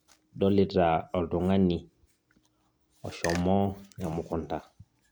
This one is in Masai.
adolita oltungani oshomo emukunda